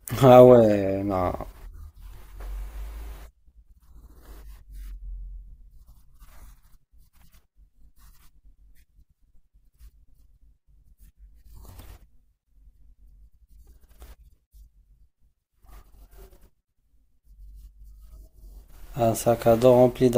Ah ouais, non. Un sac à dos rempli